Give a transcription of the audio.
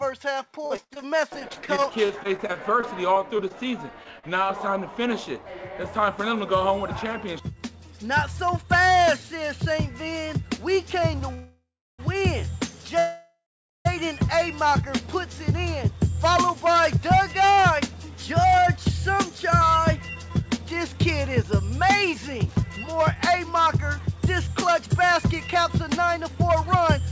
first half points. What's the message, coach? These kids face adversity all through the season. Now it's time to finish it. It's time for them to go home with a championship. Not so fast, says St. Finn. We came to win. Jaden Amacher puts it in, followed by Doug I, Judge Samchai. This kid is amazing. More Amacher. This clutch basket caps a 9-4 run